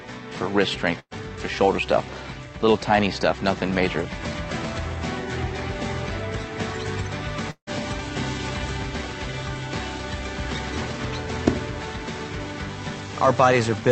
for wrist strength, for shoulder stuff. Little tiny stuff, nothing major. Our bodies are